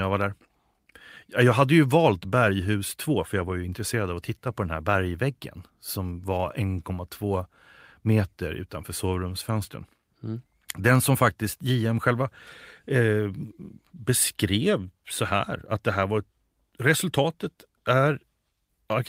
jag var där. Jag hade ju valt Berghus 2 för jag var ju intresserad av att titta på den här bergväggen som var 1,2 meter utanför sovrumsfönstren. Mm. Den som faktiskt JM själva eh, beskrev så här att det här var resultatet är